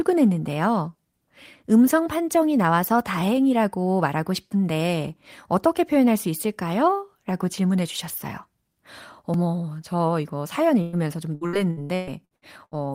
출근했는데요. 음성 판정이 나와서 다행이라고 말하고 싶은데 어떻게 표현할 수 있을까요? 라고 질문해 주셨어요. 어머, 저 이거 사연 읽으면서 좀 놀랬는데 어,